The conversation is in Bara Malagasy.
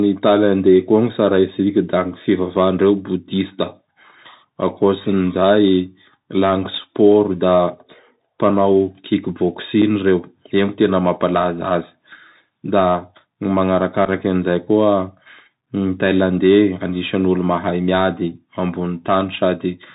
gny Thailandais koa gn tsaraitsika da gny fivavahandreo Boudista. Akoatsin'izay, la gny spôro da mpanao kick boxing reo. Io gny tena mampalaza azy. Da gn magnarakaraky an zay koa, gn Thailandais anisan'ny olo mahay miady ambonin'n tany sady